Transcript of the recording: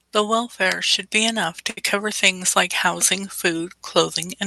The welfare should be enough to cover things like housing, food, clothing and